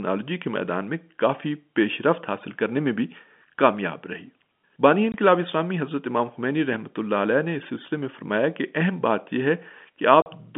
technology کے میدان میں کافی پیش رفت حاصل کرنے میں بھی کامیاب رہی بانی انقلاب اسلامی حضرت امام خمینی رحمۃ اللہ علیہ نے اس سلسلے میں فرمایا کہ اہم بات یہ ہے کہ آپ